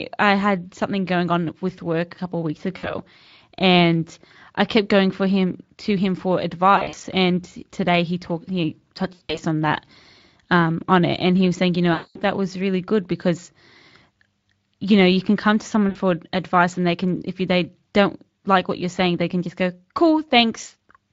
I had something going on with work a couple of weeks ago, and I kept going for him to him for advice, and today he talked he touched base on that um, on it, and he was saying, you know, that was really good because you know, you can come to someone for advice and they can, if you, they don't like what you're saying, they can just go, cool, thanks,